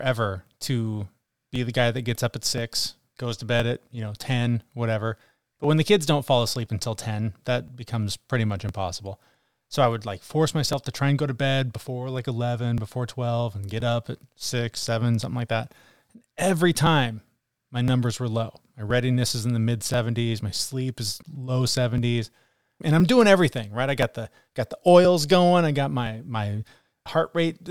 forever to be the guy that gets up at six, goes to bed at, you know, 10, whatever. But when the kids don't fall asleep until 10, that becomes pretty much impossible. So I would like force myself to try and go to bed before like 11, before 12, and get up at six, seven, something like that. And every time my numbers were low. My readiness is in the mid 70s, my sleep is low 70s. And I'm doing everything, right? I got the got the oils going, I got my my heart rate